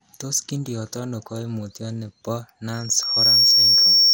Tos kindiotono koimutioni bo Nance Horan syndrome?